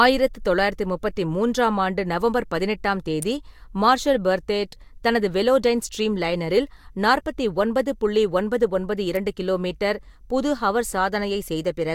ஆயிரத்து தொள்ளாயிரத்து முப்பத்து மூன்றாம் ஆண்டு நவம்பர் பதினெட்டாம் தேதி மார்ஷல் பெர்த்தேட் தனது வெலோடைன் ஸ்ட்ரீம்லைனரில் நாற்பத்தி ஒன்பது புள்ளி ஒன்பது ஒன்பது இரண்டு கி. மீ. புது ஹவர் சாதனையை செய்த பிறகு,